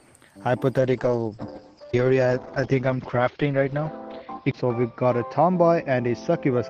hypothetical theory I, I think I'm crafting right now. So we've got a Tomboy and a Succubus